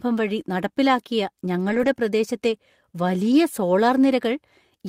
വഴി നടപ്പിലാക്കിയ ഞങ്ങളുടെ പ്രദേശത്തെ വലിയ സോളാർ നിരകൾ